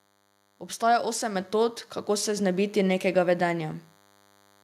Obstaja osem metod, kako se znebiti nekega vedenja.